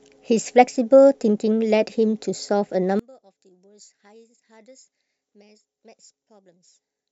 his flexible thinking led him to solve A number of the world's hardest maths maths problems